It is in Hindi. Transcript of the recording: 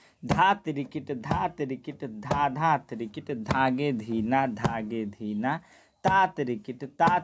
धा त्रिकिट धा त्रिकिट धा धा त्रिकिट धागे धीना धागे धीना ता त्रिकिट ता